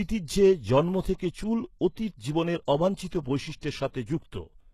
ঐতিহ্যে, জন্ম থেকে চুল অতীত জীবনের অবাঞ্ছিত বৈশিষ্ট্যের সাথে যুক্ত।